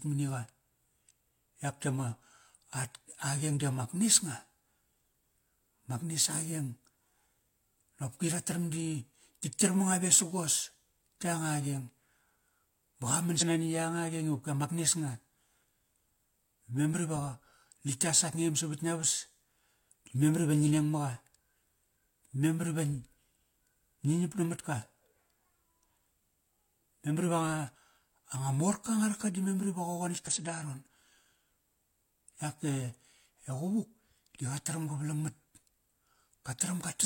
mani qa. Yak ti ama, at, a qeng di amak nbes nga. Mak nes a qeng. Nopki ra taram di tit yirmnaga vesagos, yanga a qeng. Ba qa man sama ni yanga a qeng i amak nes nga. Memar iva qa, latk ta sakngem savat ngia vas, memar iva ngi neng maqa. Memar iva ngi ngiap namat ka. Memar iva nga, nga morka anga raka di memar ivaqa qonatk ka sada aron. Yak e, e quvuk di qa taram ga valangmat. Ka taram ga